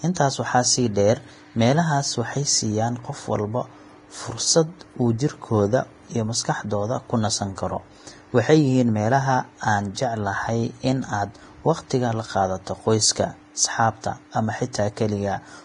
Intaas waxaa sii dheer, meelahaas waxay siiyaan qof walba fursad uu jirkooda iyo maskaxdooda ku nasan karo. Waxay yihiin meelaha aad jeceshahay in aad waqti la qaadato qoyska, asxaabta ama xitaa kaligaa.